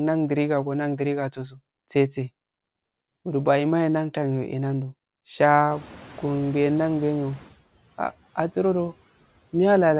nandukagako nandrigatoso tete shaa ko humbeyo nandenyo ha asuroyega